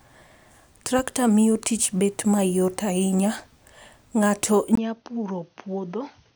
Trakta miyo tich bet mayot ahinya. Ng'ato nya puro puodho